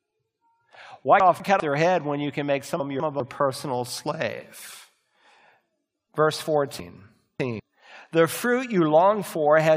Why cut off their head when you can make some of them your personal slave? Verse 14 The fruit you long for has